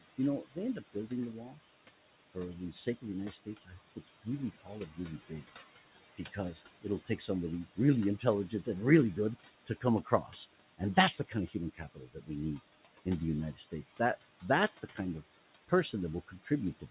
you know, if they end up building the wall for the sake of the United States, I hope it's really tall and really big because it'll take somebody really intelligent and really good to come across. And that's the kind of human capital that we need in the United States. That that's the kind of person that will contribute to